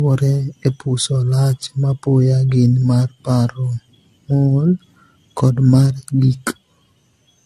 e puso lach mapoya gin mar paro mool, kod mar gik